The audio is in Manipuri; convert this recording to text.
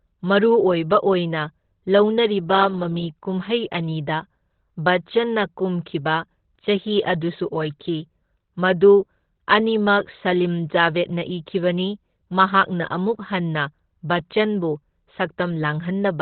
ꯃꯔꯨꯑꯣꯏꯕ ꯑꯣꯏꯅ ꯂꯧꯅꯔꯤꯕ ꯃꯃꯤ ꯀꯨꯝꯍꯩ ꯑꯅꯤꯗ ꯕꯆꯆꯟꯅ ꯀꯨꯝꯈꯤꯕ ꯆꯍꯤ ꯑꯗꯨꯁꯨ ꯑꯣꯏꯈꯤ, ꯃꯗꯨ ꯑꯅꯤꯃꯛ ꯁꯂꯤꯝ ꯖꯥꯕꯦꯗꯅ ꯏꯈꯤꯕꯅꯤ, ꯃꯍꯥꯛꯅ ꯑꯃꯨꯛ ꯍꯟꯅ ꯕꯆꯆꯟꯕꯨ ꯁꯛꯇꯝ ꯂꯥꯡꯍꯟꯅꯕ